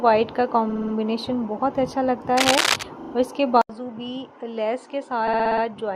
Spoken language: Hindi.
वाइट का कॉम्बिनेशन बहुत अच्छा लगता है और इसके बाजू भी लेस के साथ